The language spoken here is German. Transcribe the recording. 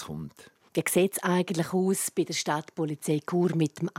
kommt. Wie sieht es eigentlich aus bei der Stadtpolizei Chur mit dem